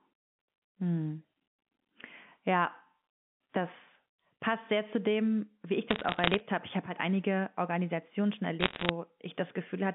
Hm. Ja, das passt sehr zu dem, wie ich das auch erlebt habe. Ich habe halt einige Organisationen schon erlebt, wo ich das Gefühl hatte,